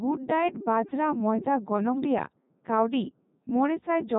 ᱜᱩᱰᱰᱟᱭᱮᱴ ᱵᱟᱡᱨᱟ ᱢᱚᱭᱫᱟ ᱜᱚᱱᱚᱝ ᱨᱮᱭᱟᱜ ᱠᱟᱣᱰᱤ ᱢᱚᱲᱮ ᱥᱟᱭ